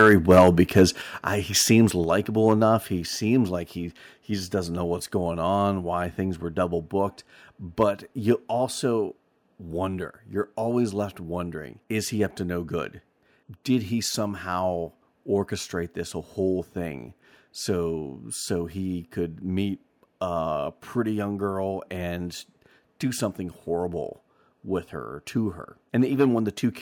well because uh, he seems likable enough. He seems like he he just doesn't know what's going on, why things were double booked. But you also wonder. You're always left wondering is he up to no good? Did he somehow orchestrate this whole thing so so he could meet a pretty young girl and do something horrible with her or to her. And even when the two